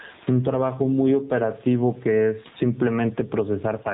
un trabajo muy operativo que es simplemente procesar